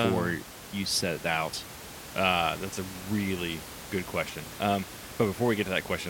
before um, you set out, uh, that's a really good question. Um, but before we get to that question,